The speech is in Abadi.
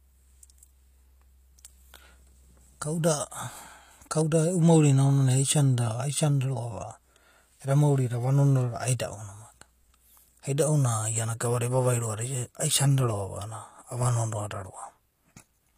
Kauda, kauda e’u maurinai aisanida. eda mauri da ava nonoa roa’va a’anana aida’u na, iana gava da evavaida roa’va a’anana ava noonoa roa’va.